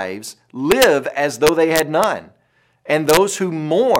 live as though they had none, and those who mourn